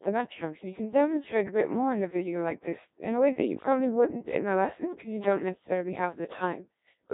the metronome. So you can demonstrate a bit more in a video like this in a way that you probably wouldn't in a lesson because you don't necessarily have the time. But